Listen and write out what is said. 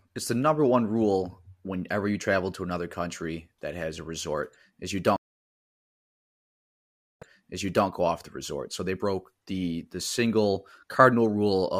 It's the number one rule whenever you travel to another country that has a resort is you don't go off the resort. So they broke the the single cardinal rule of